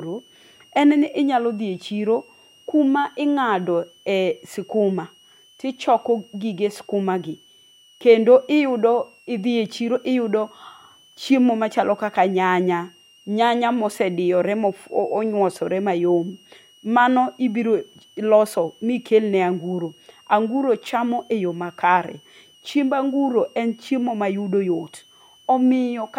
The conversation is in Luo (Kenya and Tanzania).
en ni inyalo dhi e chiro kuma ing'ado e sikuma tichoko gige skuma gi kendo iyudo idhi e chiro iyudo chiemo machalo kaka nyanya, nyanya mosediore monywosore mayom. Mano ibiro loso mikel ne anguro. Anguro chamo e yo makare. Chiemb anguro en chiemo ma yudo yot, omiyo